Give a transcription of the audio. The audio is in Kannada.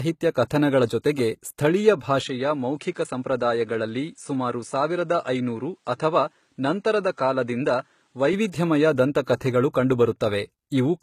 ಸಾಹಿತ್ಯ ಕಥನಗಳ ಜೊತೆಗೆ, ಸ್ಥಳೀಯ ಭಾಷೆಯ ಮೌಖಿಕ ಸಂಪ್ರದಾಯಗಳಲ್ಲಿ ಸುಮಾರು ಸಾವಿರದ ಐನೂರು ಅಥವಾ ನಂತರದ ಕಾಲದಿಂದ ವೈವಿಧ್ಯಮಯ ದಂತಕಥೆಗಳು ಕಂಡುಬರುತ್ತವೆ, ಇವು